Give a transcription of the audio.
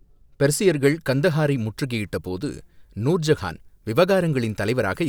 பெர்சியர்கள் கந்தஹாரை முற்றுகையிட்டபோது, நூர்ஜஹான் விவகாரங்களின் தலைவராக